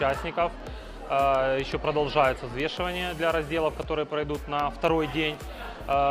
участников. Еще продолжаются взвешивания для разделов, которые пройдут на второй день